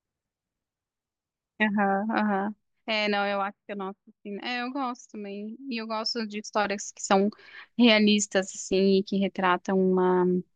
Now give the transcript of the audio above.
aham, aham. É, não, eu acho que eu noto, assim. É, eu gosto também. E eu gosto de histórias que são realistas, assim, e que retratam uma,